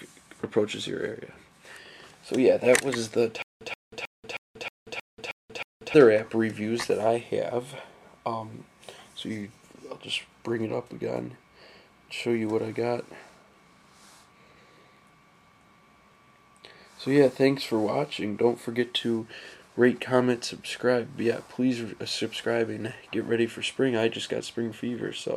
approaches your area. So yeah, that was the top weather app reviews that I have. Um, so you, I'll just bring it up again, show you what I got. So yeah, thanks for watching. Don't forget to rate, comment, subscribe. Yeah, please uh, subscribe and get ready for spring. I just got spring fever, so